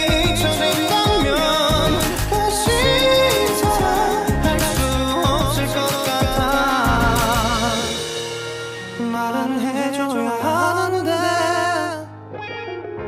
잊혀진다면 말은 해줘야 하는데